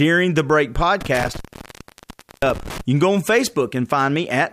During the Break Podcast. You can go on Facebook and find me at